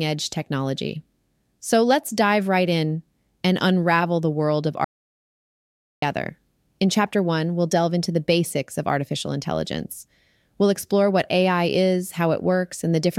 edge technology. So let's dive right in and unravel the world of together. In Chapter 1, we'll delve into the basics of artificial intelligence. We'll explore what AI is, how it works, and the different